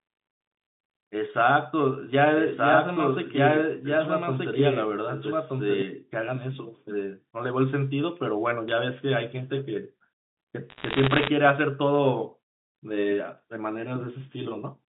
Exacto. Ya, ya se me hace que es una tontería, la verdad, este, que hagan eso. Eh, no le veo el sentido, pero bueno, ya ves que hay gente que, que, que siempre quiere hacer todo de, de maneras de ese estilo, ¿no?